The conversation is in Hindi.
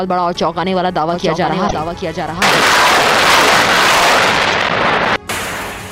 बहुत बड़ा और चौंकाने वाला दावा किया जा रहा है